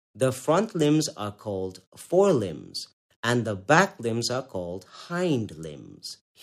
The front limbs are called forelimbs, and the back limbs are called hind limbs.